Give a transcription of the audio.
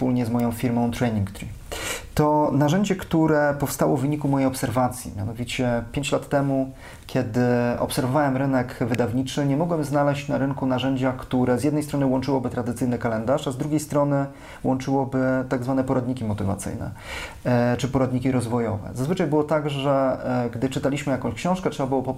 wspólnie z moją firmą Training Tree to narzędzie, które powstało w wyniku mojej obserwacji. Mianowicie 5 lat temu, kiedy obserwowałem rynek wydawniczy, nie mogłem znaleźć na rynku narzędzia, które z jednej strony łączyłoby tradycyjny kalendarz, a z drugiej strony łączyłoby tak zwane poradniki motywacyjne e, czy poradniki rozwojowe. Zazwyczaj było tak, że e, gdy czytaliśmy jakąś książkę, trzeba było po